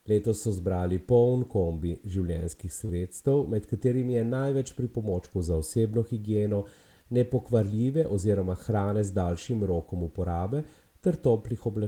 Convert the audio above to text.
Letos so zbrali poln kombi življenjskih sredstev, med katerimi je največ pripomočkov za osebno higieno, nepokvarljive oziroma hrane z daljšim rokom uporabe ter toplih